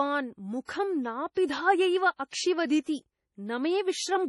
भवान् मुखं नापिधायैव अक्षिवदिति न मे विश्रम्भः।